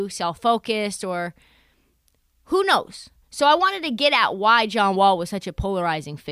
self focused or who knows. So I wanted to get at why John Wall was such a polarizing